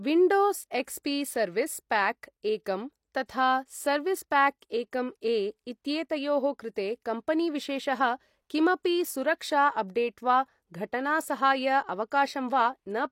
Windows XP service pack एकं तथा service pack एकं ए इत्येतयोः कृते कम्पेनीविशेषः किमपि सुरक्षा अप्डेट् वा घटना सहाय अवकाशं वा न